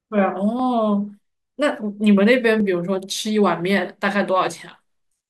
对啊，哦，那你们那边比如说吃一碗面大概多少钱啊？